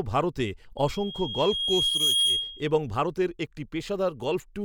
ভারতে অসংখ্য golf course রয়েছে এবং ভারতের একটি পেশাদার গলফ ট্যুর